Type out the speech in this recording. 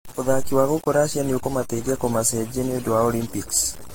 Ũthaki wao gũkũ russia nĩũkũmateithia kũmacenjia nĩũndũ wa olympics.